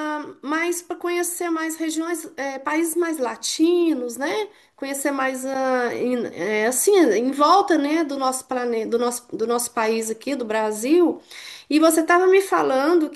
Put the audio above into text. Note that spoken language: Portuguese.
mais para conhecer mais regiões, é, países mais latinos, né? Conhecer mais ah, em- é, assim, em volta, né, do nosso planeta, do nosso, do nosso país aqui, do Brasil. E você tava me falando que